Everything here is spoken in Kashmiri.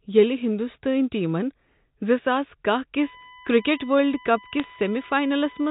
ییٚلہ ہندوستٲنۍ ٹیمن زٕ ساس کہہَ کس کرکٹ ورلڈ کپ کِس سیمی فاینلس منٛز